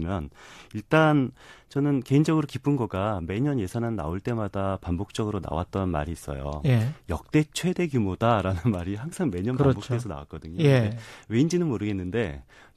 한다면 일단 저는 개인적으로 기쁜 거가 매년 예산안 나올 때마다 반복적으로 나왔던 말이 있어요. 예. 역대 최대 규모다라는 말이 항상 매년 그렇죠. 반복돼서 나왔거든요. 예. 왜인지는 모르겠는데